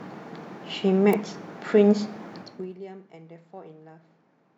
she meets Prince Siegfried and they fall in love